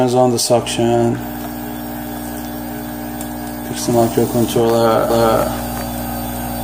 on the suction, picks the microcontroller,